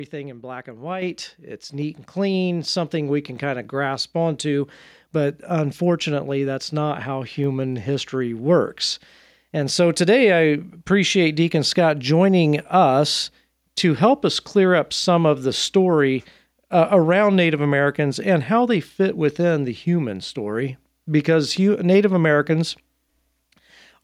everything in black and white. It's neat and clean, something we can kind of grasp onto. But unfortunately, that's not how human history works. And so today, I appreciate Deacon Scott joining us to help us clear up some of the story uh, around Native Americans and how they fit within the human story, because hu- Native Americans